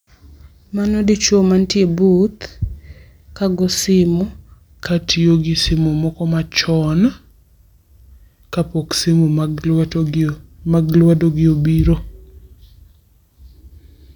Mano dichuo ma nitie e booth kago simo ka tiyo gi simo moko machon kapok simo mag lweto gi ,mag lwedo gi obiro.